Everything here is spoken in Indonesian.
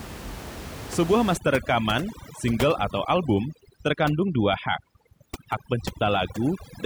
Sebuah master rekaman, single atau album, terkandung dua hak. Hak pencipta lagu